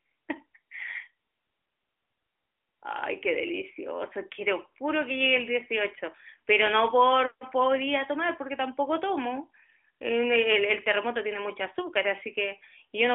Ay, qué delicioso. Quiero puro que llegue el 18 pero no por podría tomar porque tampoco tomo. El, el- el terremoto tiene mucho azúcar, así que y yo no